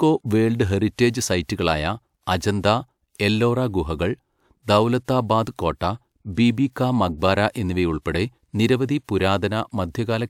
world heritage സൈറ്റുകളായ അജന്താ, എല്ലോറ ഗുഹകൾ, ദൗലതാബാദ് കോട്ട, ബീബി കാ മക്ബാര എന്നിവയുൾപ്പെടെ നിരവധി പുരാതന, മധ്യകാല